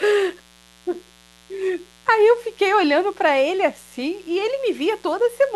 Aí eu fiquei olhando para ele assim, e ele me via toda